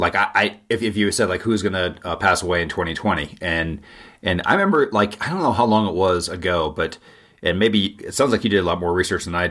Like I, I if, if you said like who's gonna uh, pass away in 2020, and and I remember like I don't know how long it was ago, but and maybe it sounds like you did a lot more research than I